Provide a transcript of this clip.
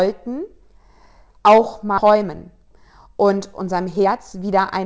sollten, auch mal träumen und unserem Herz wieder eine